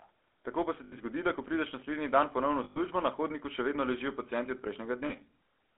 Tako pa se zgodi, da ko prideš naslednji dan ponovno službo, na hodniku še vedno ležijo pacienti od prejšnjega dne!